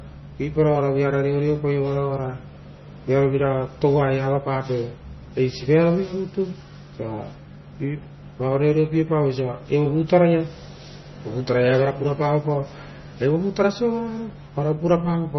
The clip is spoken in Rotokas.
ruipara ra oaravu ia ora reorea io, varao ra toua vearo vira raga ava pape. Vearo vira rutu vosia vao reoreo piepa voi. Vutaraia oara ia evara purapaopao, evo vutaro sovara ia oaravu puraparoepa